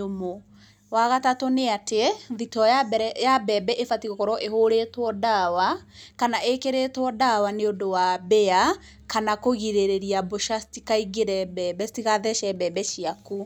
nyũmũ. Wa gatatũ nĩ atĩ, thitoo ya mbembe ĩbatiĩ gũkorwo ĩhũrĩtwo ndawa, kana ĩkĩrĩtwo ndawa, nĩ ũndũ wa mbĩa, kana kũgirĩrĩria mbũca citikaingĩre mbembe, citigathece mbembe ciaku.